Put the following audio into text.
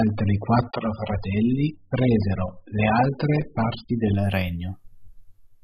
altri quattro fratelli presero le altre parti del regno.